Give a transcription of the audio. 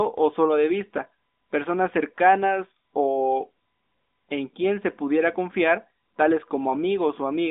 o solo de vista, personas cercanas o en quien se pudiera confiar, tales como amigos o